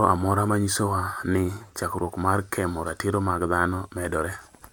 amora manyisowa ni chandruok mar kemo ratiro mag dhano medore,"